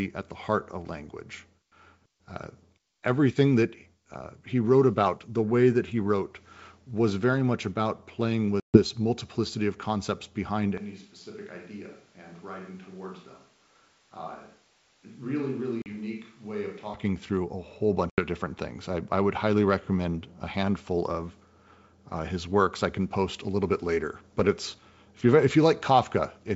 at the heart of language. Uh, everything that uh, he wrote about, the way that he wrote, was very much about playing with this multiplicity of concepts behind any specific idea and writing towards them. Uh, really, really unique way of talking through a whole bunch different things. I, I would highly recommend a handful of uh, his works. I can post a little bit later, but it's if you if you like Kafka,